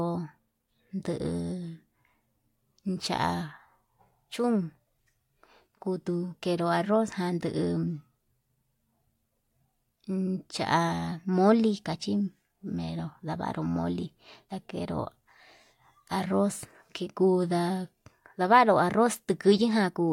yuu cha'á ndun kutu kenro arroz ján nduu uncha moli cachín venro ndavaru moli, ndakero arroz kekunra ndavaru arroz tekuyena